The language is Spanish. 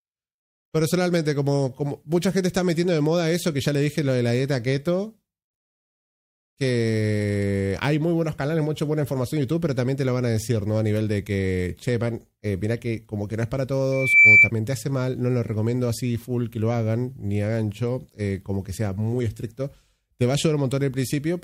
Personalmente, como, como mucha gente está metiendo de moda eso, que ya le dije lo de la dieta keto, que hay muy buenos canales, mucha buena información en YouTube, pero también te lo van a decir, ¿no? A nivel de que, che, eh, mira que como que no es para todos, o también te hace mal, no lo recomiendo así full que lo hagan, ni a gancho, eh, como que sea muy estricto. Te va a ayudar un montón al principio,